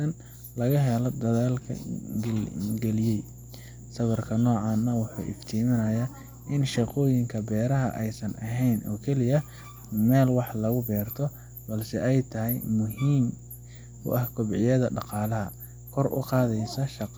laga helo dadaalka la geliyey. Sawirka noocan ah wuxuu iftiiminayaa in shaqooyinka beeraha aysan ahayn oo kaliya meel wax lagu beerto, balse ay yihiin il muhiim ah oo kobcinaysa dhaqaalaha, kor u qaadaysa